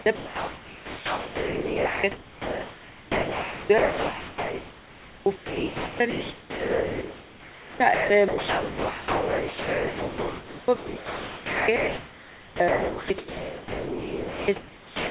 ده بتحطي فيه تاتشات كده جميلة حاجات آه، آه، تحف دولاب تحف تقريبا وفي فكرة تانية شفتها زمان مش ع... مش قصدي تحف والله مش فاكرة الاسم بالظبط بس هو بتحطي فيه حاجات آه، ملفتة كده يعني كاس شكله